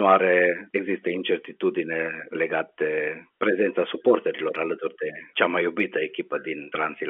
continuare există incertitudine legate prezența suporterilor alături de cea mai iubită echipă din